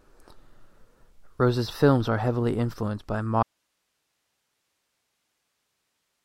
Rose's films are heavily influenced by modern,